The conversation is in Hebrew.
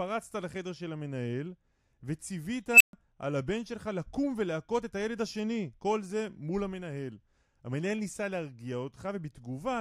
התפרצת לחדר של המנהל וציווית על הבן שלך לקום ולהכות את הילד השני, כל זה מול המנהל. המנהל ניסה להרגיע אותך ובתגובה